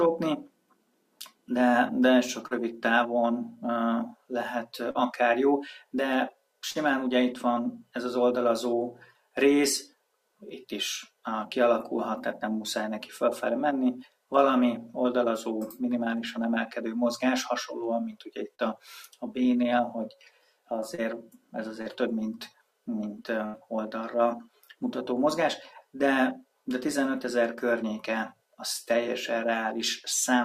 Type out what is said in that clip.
vánszorogni, de, de ez csak rövid távon lehet akár jó, de simán ugye itt van ez az oldalazó rész, itt is kialakulhat, tehát nem muszáj neki fölfelé menni. Valami oldalazó, minimálisan emelkedő mozgás, hasonlóan, mint ugye itt a, a B-nél, hogy azért, ez azért több, mint, mint oldalra mutató mozgás, de, de 15 ezer környéke az teljesen reális